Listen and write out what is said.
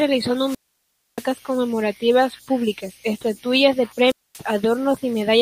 realizó conmemorativas públicas, estatuillas de premios, adornos y medallas